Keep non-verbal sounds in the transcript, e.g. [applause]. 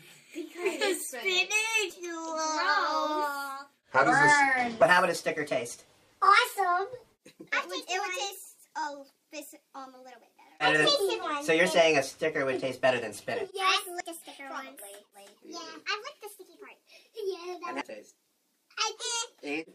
Because spinach gross. How does this, but how would a sticker taste? Awesome. it would, it would taste oh, um, a little bit better. better I've tasted one. So you're saying a sticker would taste better than spinach? yes. I've licked a sticker Probably. once. Yeah, I've licked the sticky part. [laughs] Yeah. And how taste? I eh.